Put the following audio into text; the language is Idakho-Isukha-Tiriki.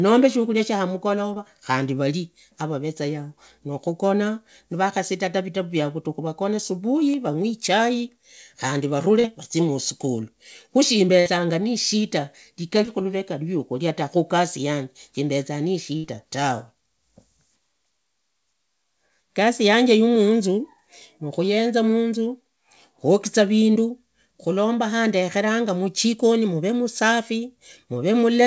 nombe shukhulia sha umogolova, khandi valii avaveeza yaho, nikhugona nikhavasitari vitavu vyavyo vundhakhu vagone. Suvui vagwi ichai khandi vavule vazii musukhulu, khashimbezanga nishida ligali luhiata khugasi yanje, shimbeza nishida tawe. Igasi yanje yumunzu nikhuyenza munzu, khaogiza vindu khulomba handekheranga, majikoni muvee musafi, mavee